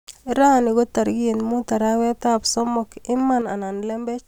Rani ko tarik mut arawetap somok, iman anan lembech.